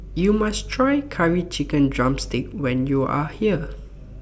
YOU must Try Curry Chicken Drumstick when YOU Are here